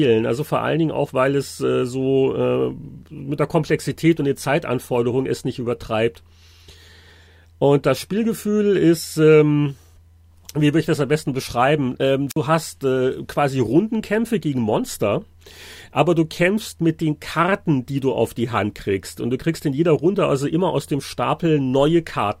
Also vor allen Dingen auch, weil es äh, so äh, mit der Komplexität und den Zeitanforderungen es nicht übertreibt. Und das Spielgefühl ist, ähm, wie würde ich das am besten beschreiben? Ähm, du hast äh, quasi Rundenkämpfe gegen Monster, aber du kämpfst mit den Karten, die du auf die Hand kriegst. Und du kriegst in jeder Runde also immer aus dem Stapel neue Karten.